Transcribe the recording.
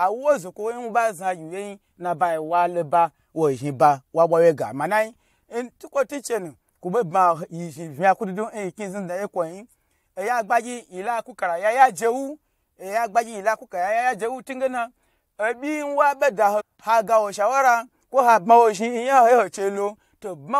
hawu wo zokw nwoɓa zna gyiwye nyi nnabayi loba, woi zhni ba, wa ɓwa wyega manai, n twukwo twun chenu, kwo ɓo bma no yi zhni unya gwudwudu n yi knyi znidnaye n kwo nyi. Oya gbagyi yi la kwuka ya ya je wu-aya gbagyi yi la kwuka ya yaje wu ntwukwo twun gena, oɓyin wa ɓe da ho ha gawa shaura, kwo ha bma wo zhni, n nya hoin ho che lo, to bma